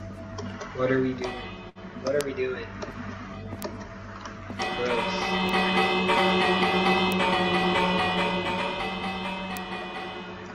doing? What are we doing? What are we doing? Gross.